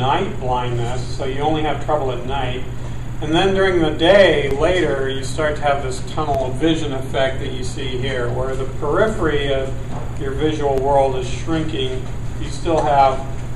night blindness, so you only have trouble at night. And then during the day, later, you start to have this tunnel vision effect that you see here, where the periphery of your visual world is shrinking. You still have